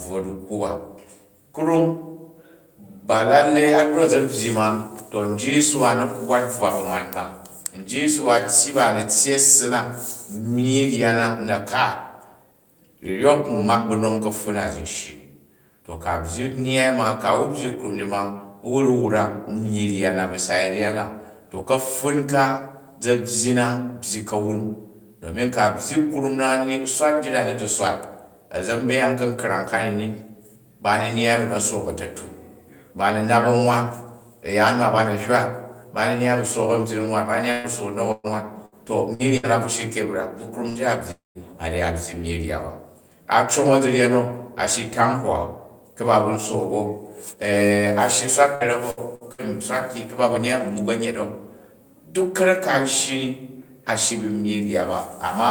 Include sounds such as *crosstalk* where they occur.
bvwo dikwu ba. Krum ba lallai adrok za byyi ma to ryi u̱ su wa na̱ kwwat bvan ba̱ man ba, nji u̱ su̱ wa tyyi ba n na̱ tyyi a̱ssi na myyi rija nma u na̱ kaat. Ryok n malk bu nom kapfun na zi u shyi ni, to ku̱ a byyi nnyyai ma ku̱ a wu byyi krum ji ma, u̱ wu ru̱ wrak myyi rya, na ba saivya na to kapfun ka za̱ byyi na byyi ka̱wun domin ku a byyi krum na nini, u swat njit a ni, zi swat a̱za̱ byang ka̱nkrang kamini, ba ni nyyai a̱ nbu na̱ sook a̱ta̱tuk, bani nat ba nwan, a̱ya̱an ma ba na̱ hywat, ba ni nijjai a̱ bu sook a̱mbying nwam, ba ni nyyai a bu sook nawon nwam, to nyyi rya na bvu shyi ke brak duk krum ji a byyi a̱ nji a̱ byyi myiji rya ba. A cong a̱zinjen o, a shyi n tang hwa, ku ba bu n sook o. *hesitation* A shyi u swat ka̱rek o ku̱ n swak ki ku ba bu nyya a muk a̱nyet o. Duk ka̱rek ka an shyi ni, a shyi bu nyyi rya ba, amma